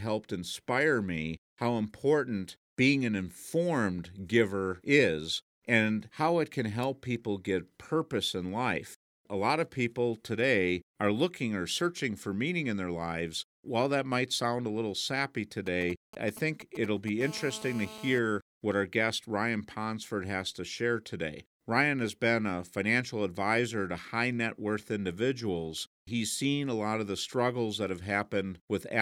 helped inspire me how important being an informed giver is and how it can help people get purpose in life. A lot of people today are looking or searching for meaning in their lives. While that might sound a little sappy today, I think it'll be interesting to hear what our guest Ryan Ponsford has to share today. Ryan has been a financial advisor to high net worth individuals. He's seen a lot of the struggles that have happened with